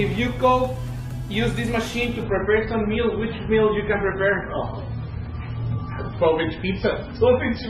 If you go use this machine to prepare some meal, which meal you can prepare? Oh. 12 inch pizza. 12 inch